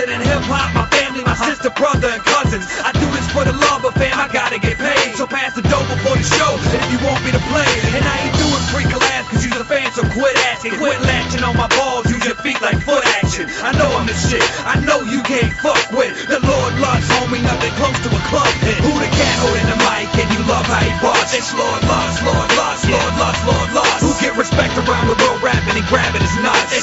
than hip hop, my family, my sister, brother, and cousins. I do this for the love of fam, I gotta get before the show if you want me to play. And I ain't doing freak ass, cause you're the fan, so quit asking. Quit latching on my balls, use your feet like foot action. I know I'm the shit, I know you can't fuck with. The Lord loves homie, nothing close to a club hit. Who the cat holding the mic and you love how he bust? It's Lord Lhus, Lord Lhus, Lord Lhus, Lord Lhus. Who get respect around the world rapping and grabbing his nuts? It's